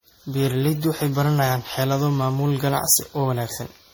Beeraleydu waxay baranayaan xeelado maamul ganacsi oo wanaagsan.